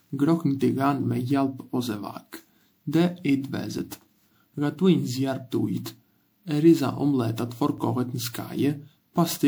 Ngroh një tigan me gjalpë ose vaj dhe hidh vezët. Gatuaj në zjarr të ulët derisa omëleta të forcohet në skaje, pastaj